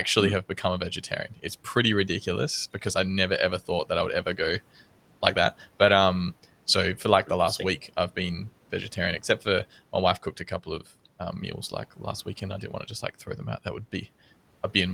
actually mm. have become a vegetarian. It's pretty ridiculous because I never ever thought that I would ever go like that. But um, so for like the last week, I've been vegetarian, except for my wife cooked a couple of um, meals like last weekend. I didn't want to just like throw them out. That would be I'd be in